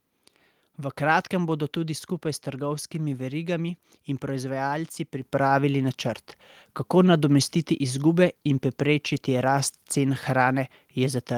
V kratkem bodo tudi skupaj s trgovskimi verigami in proizvajalci pripravili načrt, kako nadomestiti izgube in preprečiti rast cen hrane, je